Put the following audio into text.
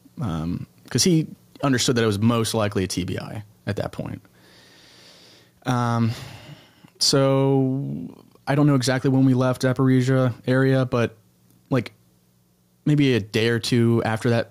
Because um, he understood that it was most likely a TBI at that point. Um, so I don't know exactly when we left Zaporizhia area, but like maybe a day or two after that